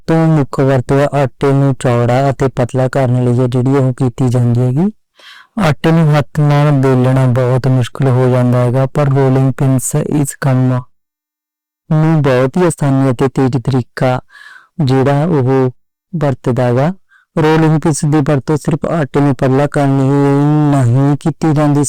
آٹے نوں چوڑا اتے پتلا کرنے لئی ورتیا جاندا ہے۔ آٹے نوں ہتھاں نال بیلنا بہت مشکل ہو جاندا ہے، پر رولنگ پن اس کم نوں آسان اتے تیز طریقے نال کر دیندا ہے۔ رولنگ پن صرف آٹے نوں پتلا کرنے لئی نہیں،